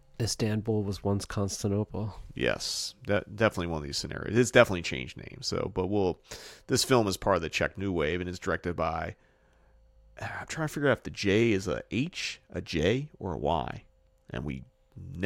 Istanbul was once Constantinople. Yes, that definitely one of these scenarios. It's definitely changed names. So, but we'll. This film is part of the Czech New Wave and is directed by I'm trying to figure out if the J is a H, a J, or a Y, and we